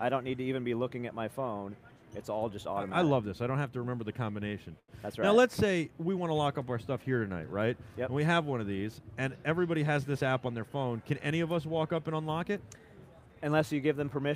I don't need to even be looking at my phone. It's all just automatic. I love this. I don't have to remember the combination. That's right. Now let's say we want to lock up our stuff here tonight, right? Yep. And we have one of these, and everybody has this app on their phone. Can any of us walk up and unlock it? Unless you give them permission,